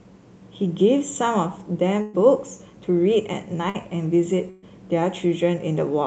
he gives some of them books to read at night and visit their children in the